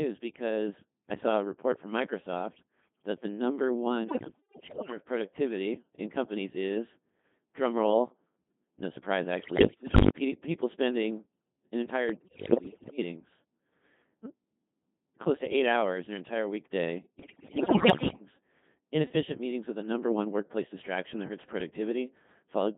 news because I saw a report from Microsoft that the number one killer of productivity in companies is drumroll. No surprise, actually. It's just pe- people spending an entire day a week in meetings close to eight hours in an entire weekday each week in online meetings. Inefficient meetings are the number one workplace distraction that hurts productivity, followed